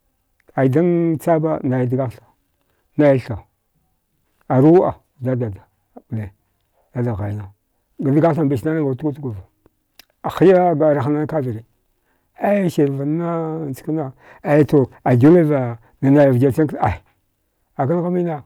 aidan chaba nai dgaghtha naitha a ruwa wuɗa dadagh ghaina dgaghtha mbis nana nga tugwatugwava a hiya rahnan kavire ai sirvanna njkana aito ai doliva danai vjirchankna ai akangha mina